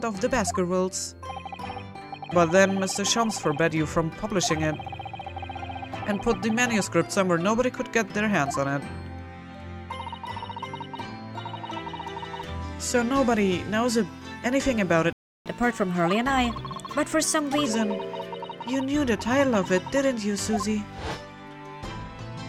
of the Baskervilles. But then Mr. Sholmes forbade you from publishing it and put the manuscript somewhere nobody could get their hands on it. So nobody knows anything about it apart from Hurley and I. But for some reason, you knew the title of it, didn't you, Susie?